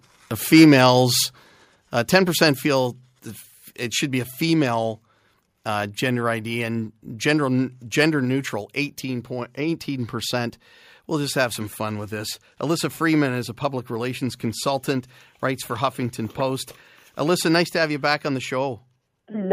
of females, 10% uh, feel it should be a female uh, gender ID and gender gender neutral 18 point 18 percent. We'll just have some fun with this. Alyssa Freeman is a public relations consultant, writes for Huffington Post. Alyssa, nice to have you back on the show. Nice